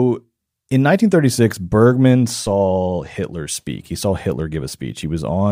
In 1936, Bergman saw Hitler speak. He saw Hitler give a speech. He was on